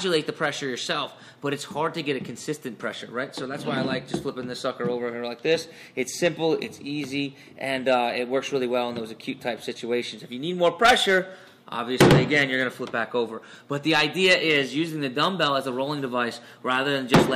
the pressure yourself but it's hard to get a consistent pressure right so that's why i like just flipping this sucker over here like this it's simple it's easy and uh, it works really well in those acute type situations if you need more pressure Obviously, again, you're going to flip back over. But the idea is using the dumbbell as a rolling device rather than just